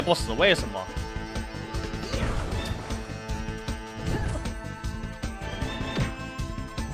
不死，为什么？